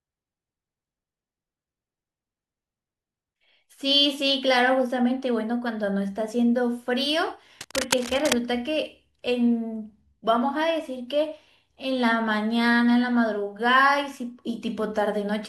Sí, sí, claro, justamente, bueno, cuando no está haciendo frío, porque es que resulta que en, vamos a decir que en la mañana, en la madrugada y, si- y tipo tarde noche